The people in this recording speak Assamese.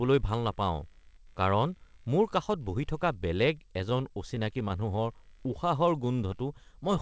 কৰিবলৈ ভাল নাপাওঁ কাৰণ মোৰ কাষত বহি থকা বেলেগ এজন অচিনাকি মানুহৰ উশাহৰ গোন্ধটো মই